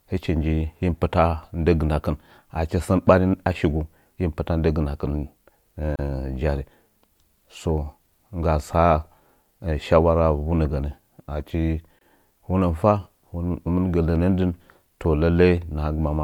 hii mɨ pɨta ndɨ gɨna kɨn. Achi sən ɓarin a shigu, hii mɨ pɨta ndɨ gɨnakɨn jari. To nɨngga’a fa shawaraa vuunə ganə achi hunə mɨ fa hunə mɨ gə lənən dɨn, to lallai nahagɨməmma